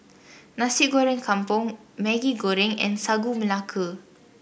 Nasi Goreng Kampung Maggi Goreng and Sagu Melaka